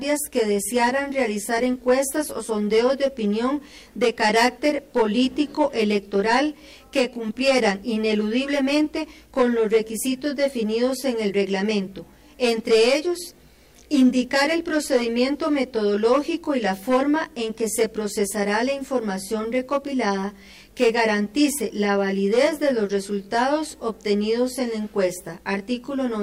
que desearan realizar encuestas o sondeos de opinión de carácter político electoral que cumplieran ineludiblemente con los requisitos definidos en el reglamento entre ellos indicar el procedimiento metodológico y la forma en que se procesará la información recopilada que garantice la validez de los resultados obtenidos en la encuesta, artículo